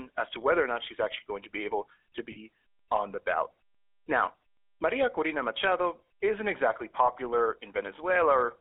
as to whether or not she's actually going to be able to be on the ballot. Now, Maria Corina Machado isn't exactly popular in Venezuela or